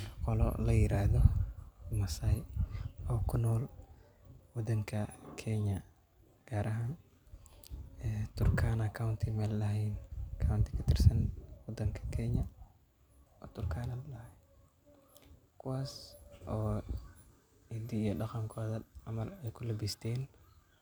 qoloo layirahdo Masai oo kunool wadanka Kenya gaar ahan Turkana county meel ladahayo waa meel katirsan wadanka Kenya oo Turkana ladaha kuwaas oo xidaa iyo daqankoda ay kulabisten